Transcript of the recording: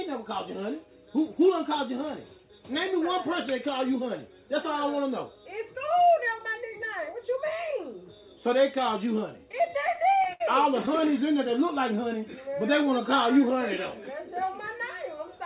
ain't never called you honey. Who who done called you honey? Name me one person that call you honey. That's all I want to know. It's school, that was my nickname. What you mean? So they called you honey. If they did. All the honeys in there that look like honey, but they want to call you honey though. That's just my name. I'm